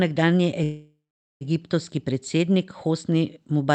nekdanji egiptovski predsednik Hosni